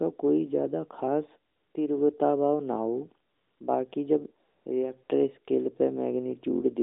कोइ ज्यादा खास तीव्रता बयो नाओ बाकी जब रिएक्टर स्केल पे मैग्निट्यूड